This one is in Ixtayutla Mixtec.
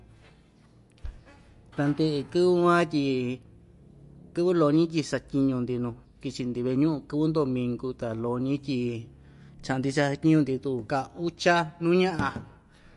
tandɨ'ɨ kɨvɨ van tyi kɨvɨ loñi tyi satyiñu‑ndi nu kichi‑ndi ve'e ñu'un kɨvɨ ndominku ta loñi tyi cha'andi chasatyiñu‑ndi tu ka ucha nu ña'a